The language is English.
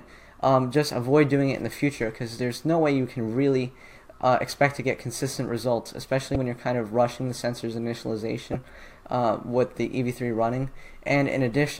Um, just avoid doing it in the future because there's no way you can really uh, expect to get consistent results, especially when you're kind of rushing the sensor's initialization uh, with the EV3 running. And in addition,